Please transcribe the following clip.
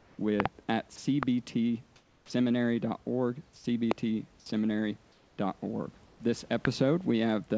with at cbtseminary.org, cbtseminary.org. This episode, we have